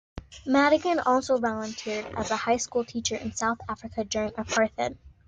Madigan also volunteered as a high school teacher in South Africa during apartheid.